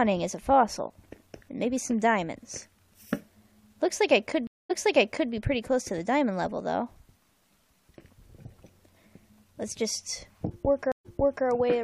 wanting is a fossil. And maybe some diamonds. Looks like I could be pretty close to the diamond level, though. Let's just work our way